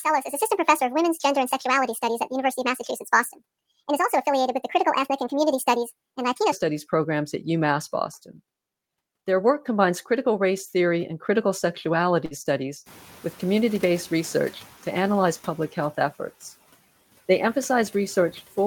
Barcelos is Assistant Professor of Women's Gender and Sexuality Studies at the University of Massachusetts Boston and is also affiliated with the Critical Ethnic and Community Studies and Latino Studies programs at UMass Boston. Their work combines critical race theory and critical sexuality studies with community based research to analyze public health efforts. They emphasize research for